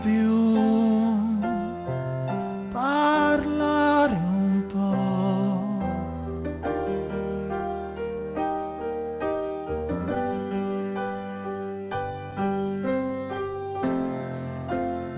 più. Parla